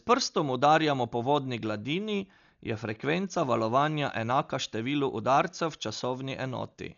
prstom udarjamo po vodni gladini, je frekvenca valovanja enaka številu udarcev v časovni enoti.